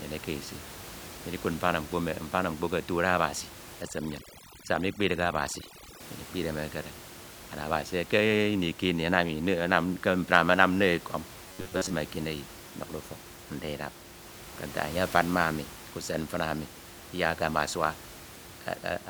nnyin ikisi ikud mfanamkpo emi otude Abasi esin nnyin siak mikpidihe Abasi, nnyin ikpidemekede, and Abasi ke e ini kini ana nno anam nno mfin emi anam nnoe ekọm tutu esim ekineyi ndukde ufọk ndi idap ke ntak enye afan ma ami k’usen mfin emi iyakke mma asua